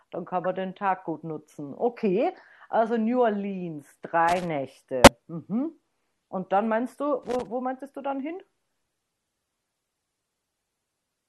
Dann kann man den Tag gut nutzen. Okay, also New Orleans, drei Nächte. Mhm. Und dann meinst du, wo, wo meintest du dann hin?